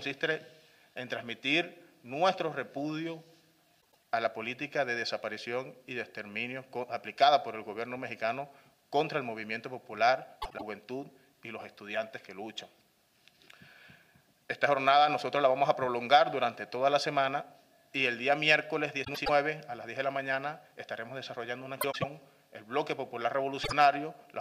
consiste en transmitir nuestro repudio a la política de desaparición y de exterminio aplicada por el gobierno mexicano contra el movimiento popular, la juventud y los estudiantes que luchan. Esta jornada nosotros la vamos a prolongar durante toda la semana y el día miércoles 19 a las 10 de la mañana estaremos desarrollando una acción, el Bloque Popular Revolucionario, la